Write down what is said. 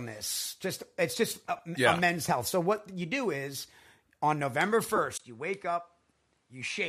illness. Just it's just a, yeah. a men's health. So what you do is on November first, you wake up, you